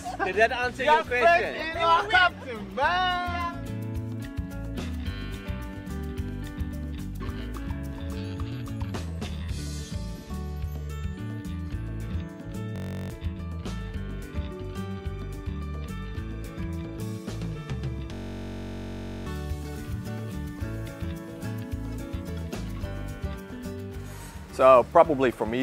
Did that answer your question? captain, So probably for me